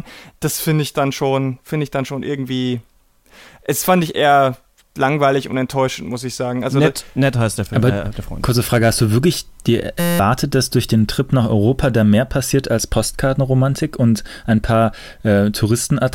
Das finde ich dann schon, finde ich dann schon irgendwie. Es fand ich eher langweilig und enttäuschend, muss ich sagen. Also nett, nett heißt der, Film, Aber äh, der Freund. Kurze Frage, hast du wirklich dir erwartet, dass durch den Trip nach Europa da mehr passiert als Postkartenromantik und ein paar äh, Touristenattraktionen,